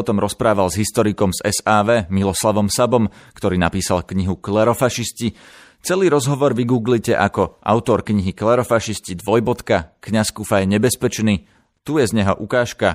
o tom rozprával s historikom z SAV Miloslavom Sabom, ktorý napísal knihu Klerofašisti. Celý rozhovor vygooglite ako autor knihy Klerofašisti dvojbodka Kňaz Kufa je nebezpečný. Tu je z neho ukážka,